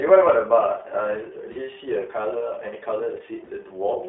eh what about the bar uh did you see a color any color the seats at the walls